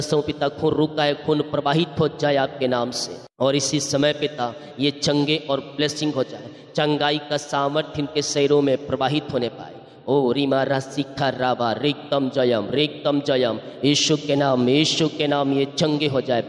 नसों पिता खून रुका है खून प्रवाहित हो जाए आपके नाम से और इसी समय पिता ये चंगे और ब्लेसिंग हो जाए चंगाई का सामर्थ्य इनके शरीरों में प्रवाहित होने पाए ओ रिमा रिक्खा राबा रिक्तम जयम रिक्तम जयम यीशु के नाम यीशु के नाम ये चंगे हो जाए